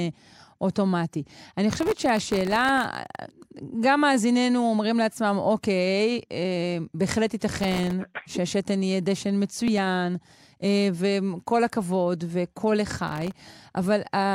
אה, אוטומטי. אני חושבת שהשאלה, גם מאזיננו אומרים לעצמם, אוקיי, אה, בהחלט ייתכן שהשתן יהיה דשן מצוין, אה, וכל הכבוד וכל לחי, אבל